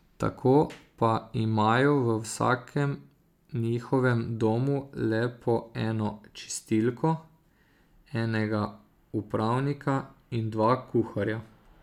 Tako pa imajo v vsakem njihovem domu le po eno čistilko, enega upravnika in dva kuharja.